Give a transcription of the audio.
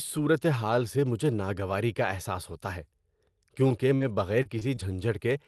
صورت حال سے مجھے ناگواری کا احساس ہوتا ہے کیونکہ میں بغیر کسی جھنجھٹ کے